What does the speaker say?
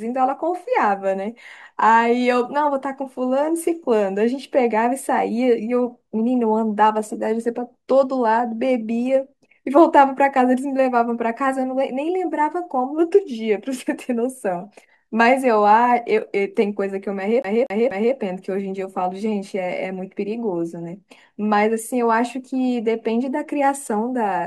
então ela confiava, né? Aí eu, não, vou estar com fulano e ciclano. A gente pegava e saía, e eu, menino, eu andava a cidade, você pra todo lado, bebia e voltava pra casa, eles me levavam pra casa, eu não, le- nem lembrava como no outro dia, pra você ter noção. Mas eu, ah, eu, eu- tem coisa que eu me arrependo, que hoje em dia eu falo, gente, é, é muito perigoso, né? Mas assim, eu acho que depende da criação da,